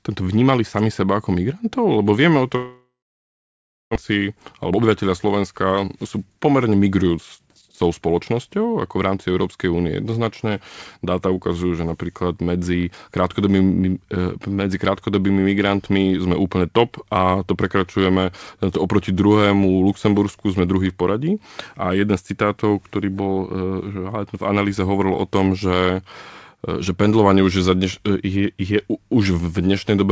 tento vnímali sami seba ako migrantov? Lebo vieme o tom, Slováci alebo obyvateľia Slovenska sú pomerne migrujúc tou spoločnosťou, ako v rámci Európskej únie jednoznačne. Dáta ukazujú, že napríklad medzi krátkodobými, eh, medzi krátkodobými migrantmi sme úplne top a to prekračujeme oproti druhému Luxembursku sme druhý v poradí. A jeden z citátov, ktorý bol eh, v analýze hovoril o tom, že E, že pendlovanie už je, za dneš, e, je, je už v dnešnej dobe